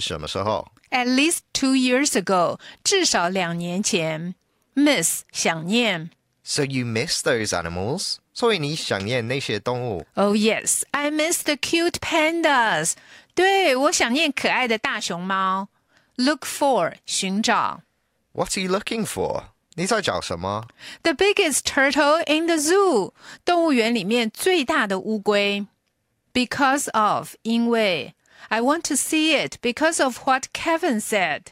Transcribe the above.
什么时候？At least two years ago，至少两年前。Miss 想念。So you miss those animals？所以你想念那些动物？Oh yes, I miss the cute pandas。对，我想念可爱的大熊猫。Look for 寻找。What are you looking for？你在找什么？The biggest turtle in the zoo，动物园里面最大的乌龟。Because of 因为。I want to see it because of what Kevin said.